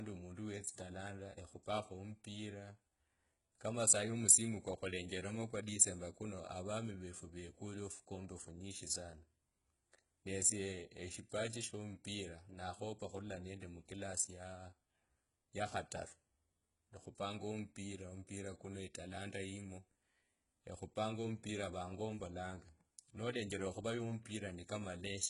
omundu we tsitalanda ekhubakho omubira, kama sai omusime kukhelenjela kuno avami refu vekule ofukombe ofunyishi sana nee esie etsipaji tsyo mpira nakhopa khurula nendi mkilasi yaa yakhataru, ekhupanga omupira, omupira kuno etalanta yimu, ekhupanda omubira vangombolanga nolengele okhuvaya omupira nikama leisure